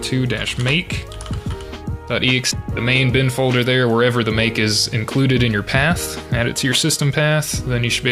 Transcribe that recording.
MinGW32-make.exe, the main bin folder there, wherever the make is included in your path, add it to your system path, then you should be